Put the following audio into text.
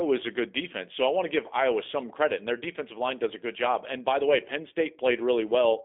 a good defense, so I want to give Iowa some credit. And their defensive line does a good job. And by the way, Penn State played really well